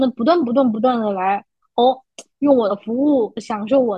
们不断不断不断的来哦，用我的服务，享受我